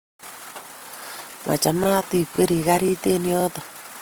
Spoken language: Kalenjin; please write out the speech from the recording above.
Machamat ikweeri karit eng yoto